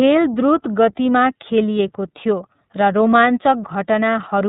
खेल द्रुत गतिमा खेलिएको थियो र रोमाञ्चक घटनाहरूले